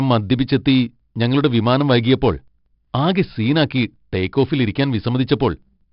മദ്യപിച്ചെത്തി ഞങ്ങളുടെ വിമാനം വൈകിയപ്പോൾ ആകെ സീനാക്കി ടേക്ക് ഓഫിൽ ഇരിക്കാൻ വിസമ്മതിച്ചപ്പോൾ